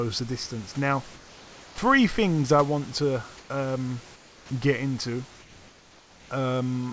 goes the distance. Now, three things I want to um, get into. Um,